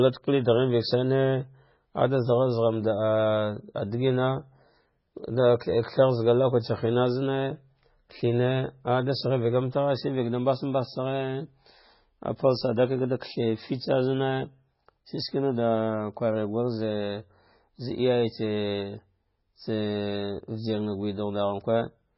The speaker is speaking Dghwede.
pabalte kaplare dehine ue esane ada zadda ghar da zadanda rebe ah digiana de katsu zaga lokaci hina zanme kathane da sheghe vikanta ghe danbasmba sadikinzane kada kath fitse zane shi skina da kware gar zavhar iyaye tsa ujirne gurai dugh nagha kew